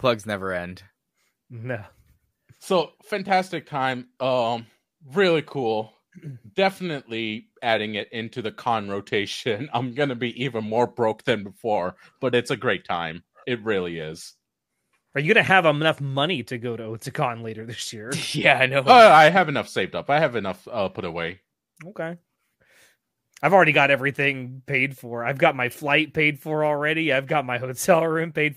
plugs never end. No. So fantastic time. Um, really cool. Definitely adding it into the con rotation, I'm going to be even more broke than before, but it's a great time. It really is. Are you going to have enough money to go to Otakon later this year? yeah, I know. Uh, I have enough saved up. I have enough uh, put away. Okay. I've already got everything paid for. I've got my flight paid for already. I've got my hotel room paid